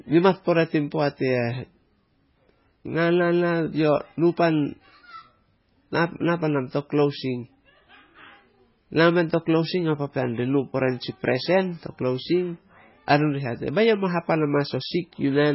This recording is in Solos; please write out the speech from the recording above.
nimat pore tin poat i eh. Na-na-na, yo nu pan, na panam to klosing. Nao men to klosing ao papean ri nu pore nitsi presen to klosing ai run di hate, ba ye mo hapan amanas o sik yu nen.